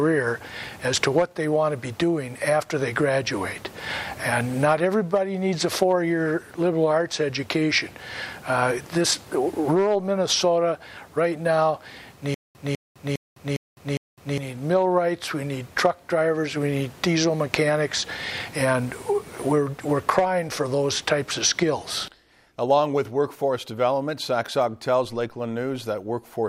career as to what they want to be doing after they graduate. And not everybody needs a four-year liberal arts education. Uh, this rural Minnesota right now need millwrights, we need truck drivers, we need diesel mechanics, and we're, we're crying for those types of skills. Along with workforce development, Saxhaug tells Lakeland News that workforce